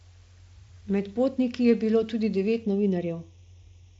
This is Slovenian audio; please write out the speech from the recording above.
Med potniki je bilo tudi devet novinarjev.